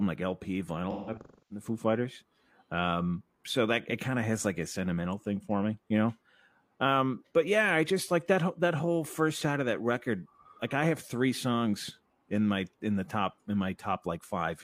like LP vinyl that I bought from the Foo Fighters. Um, so that it kind of has like a sentimental thing for me, you know. Um, but yeah, I just like that that whole first side of that record. Like I have three songs in my in the top in my top like five